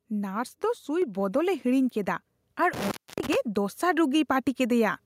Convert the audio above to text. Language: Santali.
ᱱᱟᱨᱥ ᱫᱚ ᱥᱩᱭ ᱵᱚᱫᱚᱞ ᱮ ᱦᱤᱲᱤᱧ ᱠᱮᱫᱟ ᱟᱨ ᱫᱚᱥᱟᱨ ᱨᱩᱜᱤᱭ ᱯᱟᱹᱴᱤ ᱠᱮᱫᱮᱭᱟ ᱾